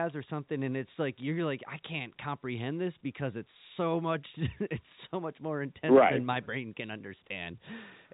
or something, and it's like you're like I can't comprehend this because it's so much, it's so much more intense right. than my brain can understand.